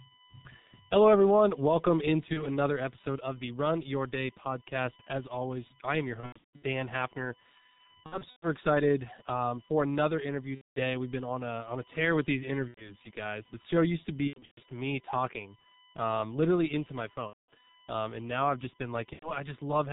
Hello, everyone. Welcome into another episode of the Run Your Day podcast. As always, I am your host, Dan Hafner. I'm super excited um, for another interview today. We've been on a on a tear with these interviews, you guys. The show used to be just me talking, um, literally into my phone, um, and now I've just been like, you what? I just love